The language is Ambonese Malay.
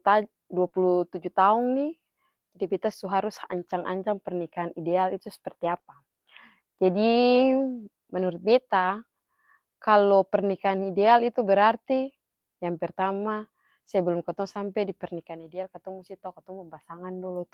ta- dua pulu tuju taong ini, jadi beta su harus ancang-ancang pernikahan ideal itu seperti apa. Jadi menurut beta kalu pernikahan ideal itu berarti yang pertama sebelum katong sampe dipernikahan ideal katong musti tau katong pung pasangan dolo